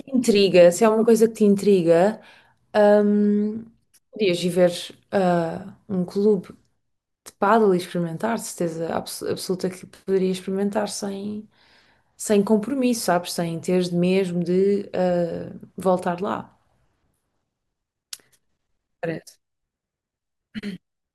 intriga, se é uma coisa que te intriga, hum, podias ir ver ah, um clube de pádel e experimentar, de certeza abs- absoluta que poderias experimentar sem, sem compromisso, sabes? Sem teres de mesmo de ah, voltar lá. Parece.